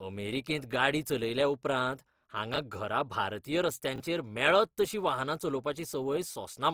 अमेरिकेंत गाडी चलयल्या उपरांत, हांगा घरा भारतीय रस्त्यांचेर मेळत तशीं वाहनां चलोवपाची संवय सोंसना